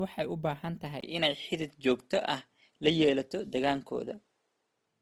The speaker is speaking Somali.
waxay u baahan tahay inay xidhiidh joogto ah la yeelato deegaankooda